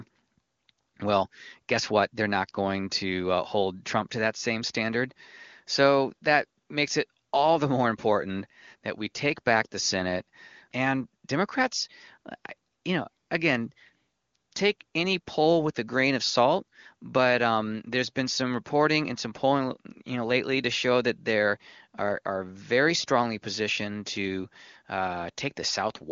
Well, guess what? They're not going to uh, hold Trump to that same standard. So that makes it all the more important that we take back the Senate. And Democrats, you know, again, take any poll with a grain of salt, but um, there's been some reporting and some polling, you know, lately to show that there are, are very strongly positioned to uh, take the Southwest